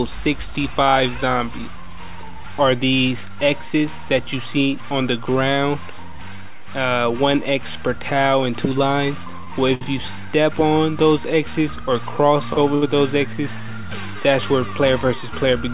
65 zombie. Are these X's that you see on the ground? Uh, one X per towel in two lines well, if you step on those X's or cross over those X's, that's where player versus player